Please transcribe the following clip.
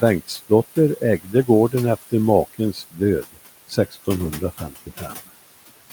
Bengtsdotter ägde gården efter makens död 1655.